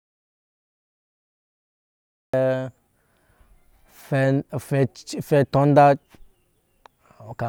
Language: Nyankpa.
afe tundat kamin